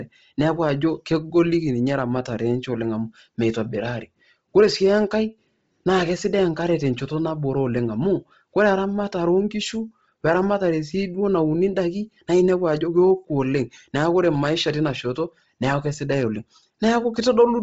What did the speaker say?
enkare. niaku ajo kegol ninche eramatare enche amu meitobirari. ore sii enkae naa kisidai enkare tenchoto nabore oleng amu ore eramare oonkishu oe eramatare sii duo nauni ndaiki